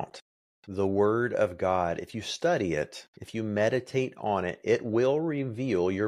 The Word of God, if you study it, if you meditate on it, it will reveal your